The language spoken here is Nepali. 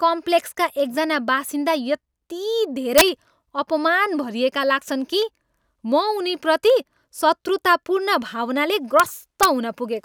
कम्प्लेक्सका एकजना बासिन्दा यति धेरै अपमान भरिएका लाग्छन् कि म उनीप्रति शत्रुतापूर्ण भावनाले ग्रस्त हुन पुगेको